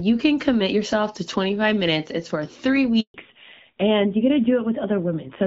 you can commit yourself to 25 minutes. It's for three weeks and you get to do it with other women. So